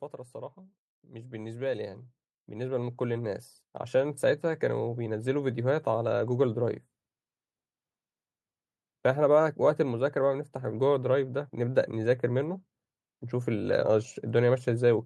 فترة الصراحة مش بالنسبة لي يعني بالنسبة لكل الناس عشان ساعتها كانوا بينزلوا فيديوهات على جوجل درايف فاحنا بقى وقت المذاكرة بقى بنفتح الجوجل درايف ده نبدأ نذاكر منه نشوف ال- الدنيا ماشية ازاي